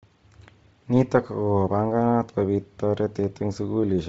Nitok kopanganat kobit toretet eng sukulishek